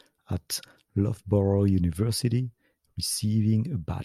at Loughborough University, receiving a Bachelor